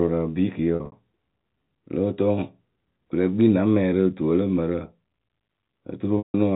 bikiyǝ wǝǝ, lóo toŋ pɨ le kpii na mɛŋwǝ rɨ tuwǝ we lǝ mǝrǝ. Oturu nɨŋ